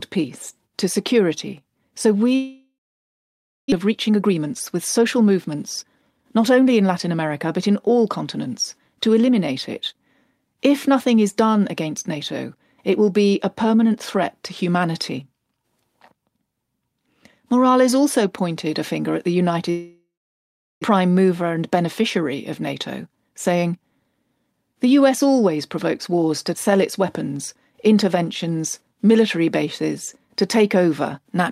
peace, to security, so we of reaching agreements with social movements, not only in Latin America but in all continents, to eliminate it. If nothing is done against NATO, it will be a permanent threat to humanity. Morales also pointed a finger at the United prime mover and beneficiary of NATO, saying, The US always provokes wars to sell its weapons interventions, military bases to take over